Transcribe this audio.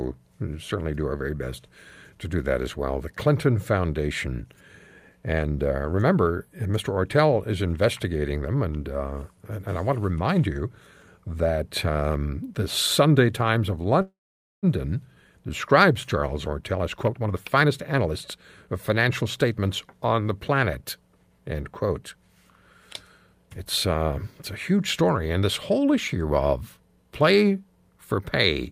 We'll certainly do our very best to do that as well. The Clinton Foundation. And uh, remember, Mr. Ortel is investigating them. And, uh, and, I want to remind you that um, the Sunday Times of London describes Charles Ortel as, quote, one of the finest analysts of financial statements on the planet, end quote. It's, uh, it's a huge story. And this whole issue of play for pay